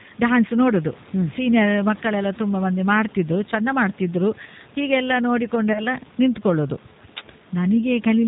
dance ನೋಡೋದು senior ಮಕ್ಕಳೆಲ್ಲ ತುಂಬ ಮಂದಿ ಮಾಡ್ತಿದ್ರು ಚೆಂದ ಮಾಡ್ತಿದ್ರು ಹೀಗೆಲ್ಲ ನೋಡಿಕೊಂಡೆಲ್ಲ ನಿಂತ್ಕೊಳ್ಳೋದು ನನಗೆ